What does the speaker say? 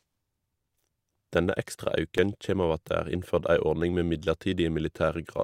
Denne ekstra auken kjem av at det er innførd ei ordning med midlertidige militære